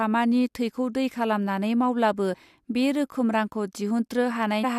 थैखौ दै खालामनानै मावब्लाबो बे रोखोम रांखौ दिहुत्रो हानायनि राहा